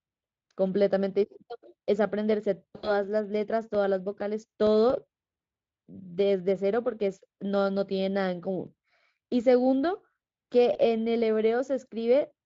Completamente distinto. Es aprenderse todas las letras, todas las vocales, todo desde cero, porque es, no, no tiene nada en común. Y segundo, que en el hebreo se escribe